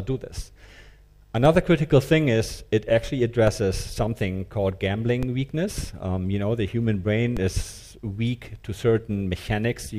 do this. Another critical thing is it actually addresses something called gambling weakness. Um, you know, the human brain is weak to certain mechanics you